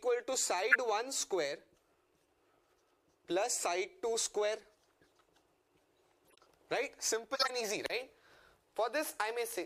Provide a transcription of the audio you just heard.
equal to side 1 square plus side 2 square right simple and easy right for this I may से